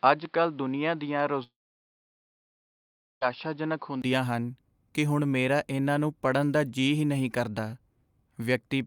ਅੱਜ ਕੱਲ੍ਹ ਦੁਨੀਆ ਦੀਆਂ ਰੋਜ਼ਾਨਾ ਨਿਰਾਸ਼ਾਜਨਕ ਹੁੰਦੀਆਂ ਹਨ ਕੀ ਹੁਣ ਮੇਰਾ ਇੰਨਾ ਨੂੰ ਪੜ੍ਹਨ ਦਾ ਜੀ ਹੀ ਨਹੀਂ ਕਰਦਾ ਵਿਅਕਤੀ